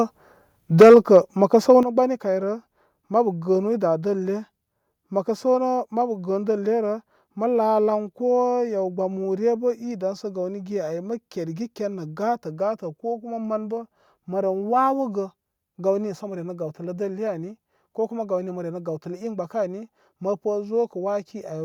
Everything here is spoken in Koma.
dəlkə məkə səw nə gbani kay rə', mabu gəənu i daa dəlee. mə kə səw nə' mabu gəənu dəle rə, mə laa lan ko yaw gbamuu ryə bə i dan sə gawni giya ai mə kergi ken nə' gatə' gatə'. ko kuma man bə mə ren wawəgə, gawni sə mə re nə gawtələ dəle ani, ko kuman gawni sə mə re nə' gawtələ in gbakə ani, mə pə zo kə waa ki ai